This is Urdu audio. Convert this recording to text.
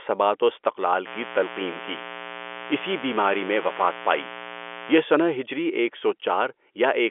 ثبات و استقلال کی تلقین کی، اسی بیماری میں وفات پائی۔ یہ سنہ ہجری ایک سو چار یا ایک